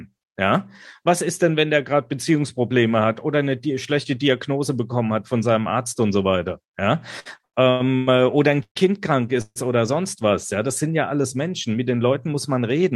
Ja, was ist denn, wenn der gerade Beziehungsprobleme hat oder eine di schlechte Diagnose bekommen hat von seinem Arzt und so weiter? Ja, ähm, äh, oder ein Kind krank ist oder sonst was. Ja, das sind ja alles Menschen. Mit den Leuten muss man reden